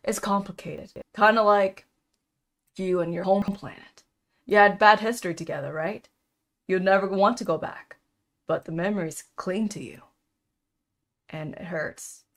it's complicated. Kind of like you and your home planet. You had bad history together, right? You'd never want to go back but the memories cling to you and it hurts.